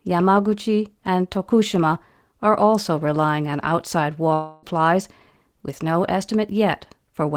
Yamaguchi, and Tokushima are also relying on outside water supplies, with no estimate yet for